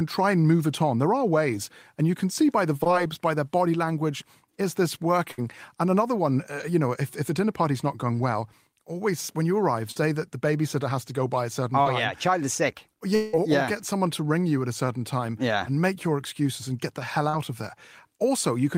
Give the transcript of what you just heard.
try and move it on. There are ways, and you can see by the vibes, by their body language, is this working? And another one, uh, you know, if if the dinner party's not going well, always, when you arrive, say that the babysitter has to go by a certain oh, time. Oh, yeah, child is sick. Yeah or, yeah or, get someone to ring you at a certain time yeah. and make your excuses and get the hell out of there. Also, you can